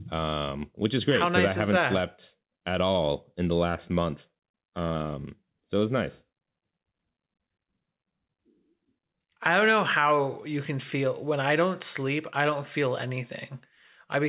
um, which is great because nice I haven't that? slept at all in the last month. Um, so it was nice. I don't know how you can feel when I don't sleep, I don't feel anything. I